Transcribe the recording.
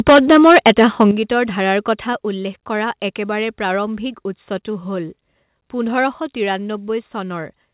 ধ্ৰুপদ নামৰ এটা সংগীতৰ ধাৰাৰ কথা উল্লেখ কৰা একেবাৰে প্ৰাৰম্ভিক উৎসটো হ'ল পোন্ধৰ শ তিৰান্নব্বৈ চনৰ